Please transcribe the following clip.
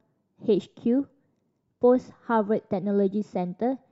H Q Post Harvest Technology Centre